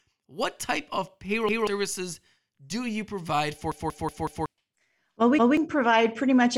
what type of payroll services do you provide for clients? Well, we can provide pretty much